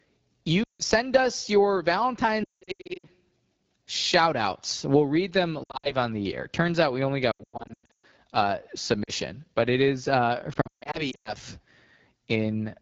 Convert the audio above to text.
you send us your Valentine's Day shout outs. We'll read them live on the air. Turns out we only got one uh, submission, but it is uh, from Abby F. in